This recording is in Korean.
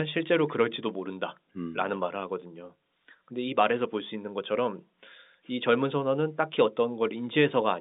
실제로 그럴지도 모른다라는 음. 말을 하거든요 근데 이 말에서 볼 수 있는 것처럼 이 젊은 선원은 딱히 어떤 걸 인지해서가